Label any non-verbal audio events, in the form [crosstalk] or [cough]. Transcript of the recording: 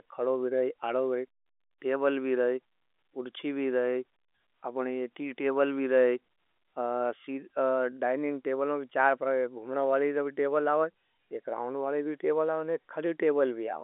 खड़ो भी रहे है, आड़ो भी रहे है, टेबल भी रहे है, उड़ची भी रहे है, आपका टी टेबल भी रहे है। डाइनिंग टेबलों [hesitation] भी चार प्रकार का सोफा रहे है, खड़ो भी रहे है, आड़ो भी रहे है, टेबल